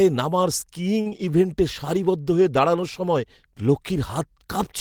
নামার স্কিইং ইভেন্টে সারিবদ্ধ হয়ে দাঁড়ানোর সময় তো লক্ষ্মীর হাত কাঁপছিল!